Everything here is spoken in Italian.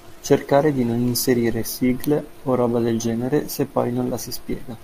Cercare di non inserire sigle o roba del genere se poi non la si spiega.